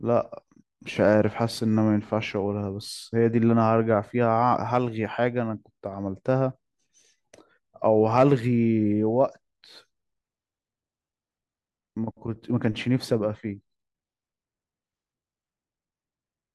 لا مش عارف حاسس ان أنا ما ينفعش اقولها بس هي دي اللي انا هرجع فيها ع- هلغي حاجة انا كنت عملتها او هلغي وقت ما كنت ما كانش نفسي ابقى فيه